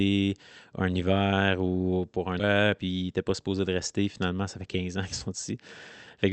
été, un hiver ou pour un emploi, puis ils n'étaient pas supposés de rester. Finalement, ça fait 15 ans qu'ils sont ici. Fait